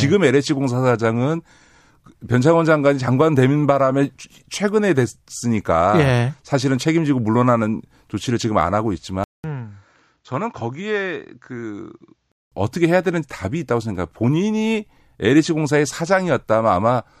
지금 LH공사 사장은 변창원 장관이 장관 되는 바람에 최근에 됐으니까 네. 사실은 책임지고 물러나는 조치를 지금 안 하고 있지만 음. 저는 거기에 그 어떻게 해야 되는 답이 있다고 생각해요. 본인이 LH공사의 사장이었다면 아마